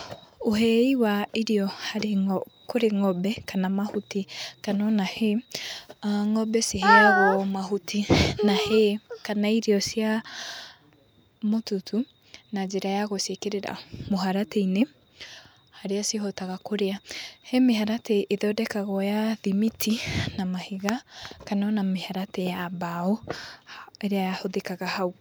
Ũhei wa irio kũrĩ ng'ombe kana mahuti kana o na hay ng'ombe ciheagwo mahuti na hay kana irio cia mũtutu na njĩra ya gũciĩkĩrĩra mũharatĩ-inĩ harĩa cihotaga kũrĩa. He mĩharatĩ ĩthondekagwo ya thimiti na mahiga kana o na mĩharatĩ ya mbaũ ĩrĩa yahũthĩkaga hau